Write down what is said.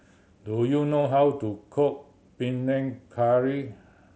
do you know how to cook Panang Curry